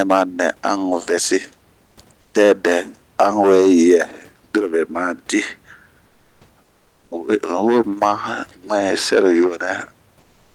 an we vɛsi dɛ dɛ dɛ an we yɛ dirobe .nwe ma muɛn sɛroyio